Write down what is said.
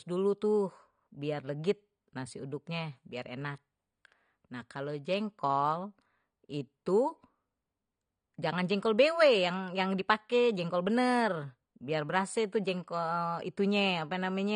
dulu tuh biar legit nasi uduknya biar enak nah kalau jengkol itu jangan jengkol bw yang yang dipakai jengkol benar biar berase itu jengkol itunya apa namanya